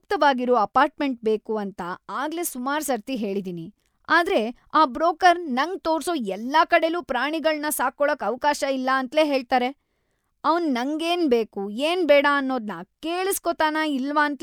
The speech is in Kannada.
ಸೂಕ್ತವಾಗಿರೋ ಅಪಾರ್ಟ್ಮೆಂಟ್ ಬೇಕು ಅಂತ ಆಗ್ಲೇ ಸುಮಾರ್ ಸರ್ತಿ ಹೇಳಿದೀನಿ. ಆದ್ರೆ ಆ ಬ್ರೋಕರ್ ನಂಗ್ ತೋರ್ಸೋ ಎಲ್ಲಾ ಕಡೆಲೂ ಪ್ರಾಣಿಗಳ್ನ ಸಾಕ್ಕೊಳಕ್ ಅವ್ಕಾಶ ಇಲ್ಲ ಅಂತ್ಲೇ ಹೇಳ್ತಾರೆ. ಅವ್ನ್ ನಂಗೇನ್‌ ಬೇಕು, ಏನ್‌ ಬೇಡ ಅನ್ನೋದ್ನ ಕೇಳಿಸ್ಕೊತಾನ ಇಲ್ವಾಂತ್ಲೇ